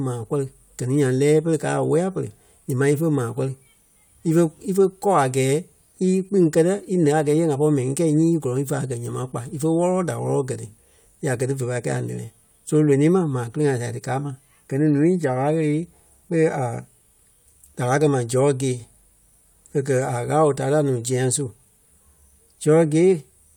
maa kɔri. Gɛ ni nyaŋ lɛ́ɛ pere káa a wóya pere ǹyɛɛ ma ífe maa kɔri ífe- ífe kɔ a gɛɛ í íkpîŋ kɛtɛ í ǹɛ a gɛɛ yɛ ŋa pɔri mɛni ŋí kɛi nyii í gɔlɔŋ ífa gɛi ǹyɛɛ mai kpa ífe wɔ́lɔ-wɔlɔ da wɔlɔ-wɔlɔ gɛ́ ti. Ya gɛ́ ti ve pai kɛi a ǹɛ́lɛɛ. So lonii ma maa kili-ŋa sia ti kaa ma. Gɛ ni ǹúui zaaɓa ɣele ɓe a da káa kɛ́ ma George Gaye e kɛ̀ a Ɣâla woo Doctor ní Zeasue. George Gaye